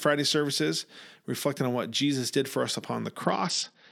Friday services, reflecting on what Jesus did for us upon the cross,